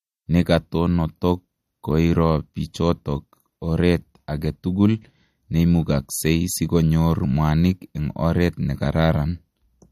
Nekatonotok koiro bichotok oret ake tugul neimukaksei sikonyor mwanik eng oret ne kararan